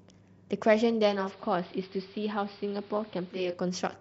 the question then of course is to see how Singapore can play a constructive